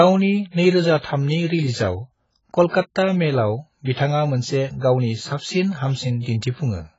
गावनि 2003 नि रिलीजआव, कलकत्ता मेलआव, बिथाङा मोनसे गावनि साबसिन हामसिन दिन्थिफुङो।